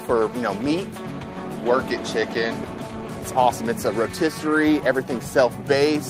or, you know, meat. Work it chicken. It's awesome. It's a rotisserie. Everything's self-based